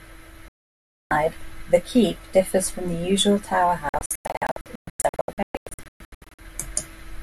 Inside, the keep differs from the usual tower house layout in several ways.